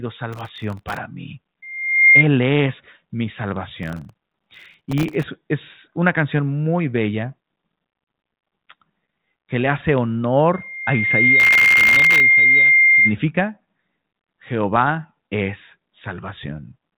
salvación para mí. Él es mi salvación. Y es, es una canción muy bella que le hace honor a Isaías, porque el nombre de Isaías significa Jehová es salvación.